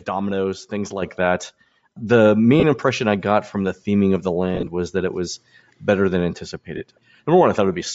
dominoes, things like that. The main impression I got from the theming of the land was that it was better than anticipated. Number one, I thought it would be